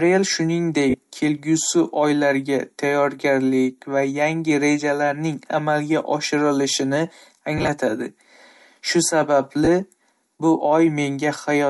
shuningdek, kelgusi oylarga tayyorgarlik va yangi rejalarning amalga oshirilishini anglatadi. Shu sababli, bu oy menga